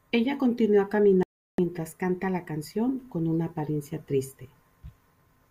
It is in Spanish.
Ella continúa caminando mientras canta la canción con una apariencia triste.